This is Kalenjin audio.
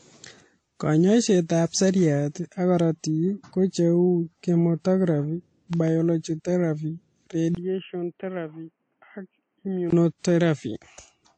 Konyoiset ab seriat ab korotik ko cheu chemotherapy, biological therapy, radiation therapy ak immunotherapy